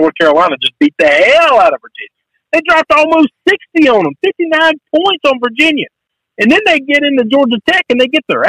North Carolina just beat the hell out of Virginia. They dropped almost 60 on them, 59 points on Virginia. And then they get into Georgia Tech and they get their